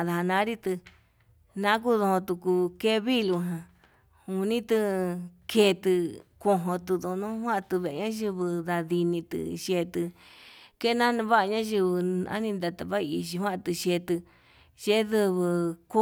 ndanaritu nakudun tukuu ke vilo, jan onitu kentuu kojon tu ndono kuantu tuu vee yunju ndadinitu ye'e tuu kena yava yunguu tuu anindatavai kuandu xhetu, yndungu